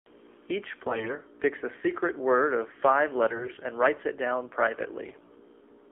Each player picks a secret word of five letters and writes it down privately.